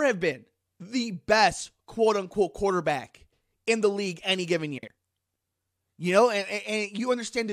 have been the best quote unquote quarterback in the league any given year. You know, and, and you understand the